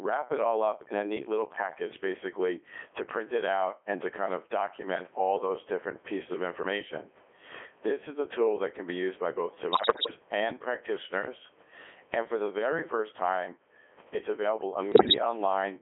wrap it all up in a neat little package, basically to print it out and to kind of document all those different pieces of information. This is a tool that can be used by both survivors and practitioners. And for the very first time, it's available immediately online